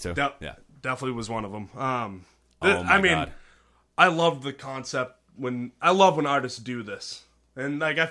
too? Yep. Yeah definitely was one of them. Um, th- oh I mean, God. I love the concept when I love when artists do this, and like I